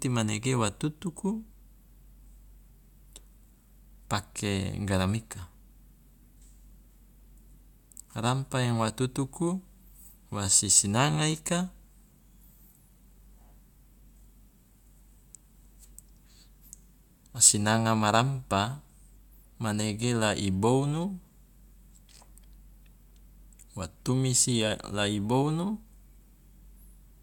manege wa tutuku pake garam ika, rampah yang wa tutuku wa sisinanga ika wa sinanga ma rampah manege la i bounu, wa tumisi la i bounu